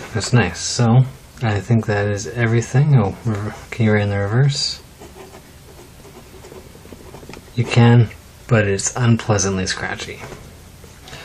that's nice. So, I think that is everything. Oh, can you write in the reverse. You can, but it's unpleasantly scratchy.